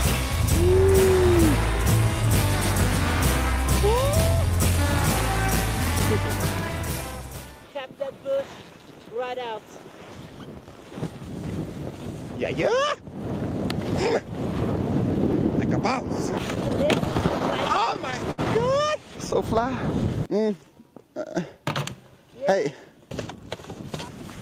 right out. Yeah, yeah. like a bounce. Oh my god. So fly. Mm. Uh, yeah. Hey.